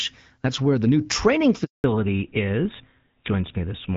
That's where the new training facility is, joins me this